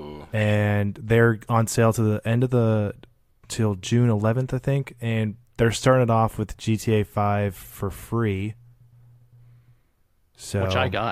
And they're on sale to the end of the till June 11th, I think, and they're starting it off with GTA 5 for free. So Which I got